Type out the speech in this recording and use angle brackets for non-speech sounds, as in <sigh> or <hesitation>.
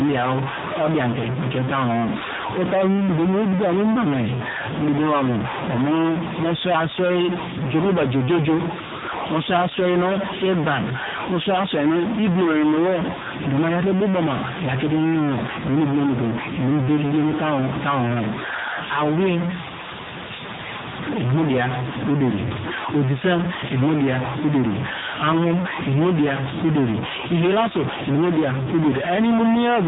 mi yaw odianke mikiye utany wowo udoko mo umahine mu sue aswei jokoloba joe joe joe mu swei aswe nu igba mu swei aswei nu igblom hine nu wo, ma oyaw te ubu boma oya kie te imin mo <hesitation> awei inum mu diya oderi odisan inum mu diya oderi awum inum mu diya odiya oderi ihelasm inum mu diya oderi eyan imominewel